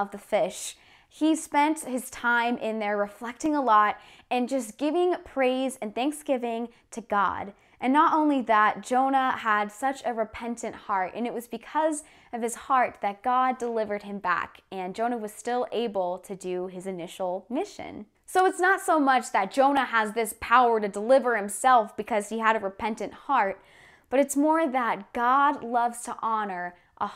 of the fish, he spent his time in there reflecting a lot and just giving praise and thanksgiving to God. And not only that, Jonah had such a repentant heart, and it was because of his heart that God delivered him back, and Jonah was still able to do his initial mission. So it's not so much that Jonah has this power to deliver himself because he had a repentant heart, but it's more that God loves to honor a